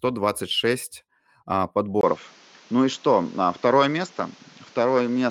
126 а, подборов. Ну и что? А, второе место. Второе